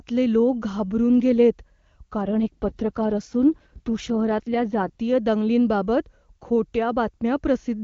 लोक घाबरून गेलेत, कारण एक पत्रकार असून तू शहरातल्या जातीय दंगलींबाबत खोट्या बातम्या प्रसिद्ध